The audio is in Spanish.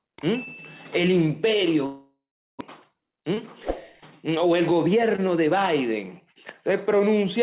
el imperio o el gobierno de Biden. Entonces pronuncia